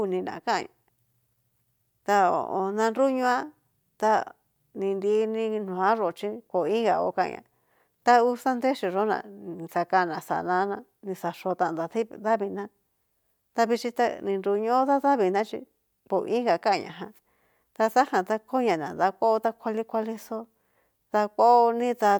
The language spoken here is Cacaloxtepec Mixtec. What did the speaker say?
niná kanña ta ho o on. na nruñoá, ta ni nrini noayó chí koiinga kokaña ta ngu sandrexi yó na ni xakana xana dadi dadaviiná, tavichí ni nruño dadaviiná xhí koinga kaña ján. taxajan ta konia na dakuaó ta kuali kualixó, dakuaó nidá